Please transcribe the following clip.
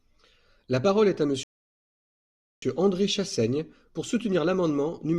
La parole est à Monsieur André Chassaigne, pour soutenir l’amendement